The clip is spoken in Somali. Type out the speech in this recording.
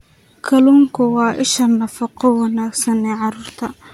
Kalluunku waa isha nafaqo wanaagsan ee carruurta.